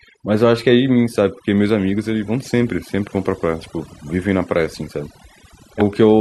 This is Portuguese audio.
Mas eu acho que é de mim, sabe? Porque meus amigos, eles vão sempre, sempre vão pra praia, tipo, vivem na praia, assim, sabe? algo que eu,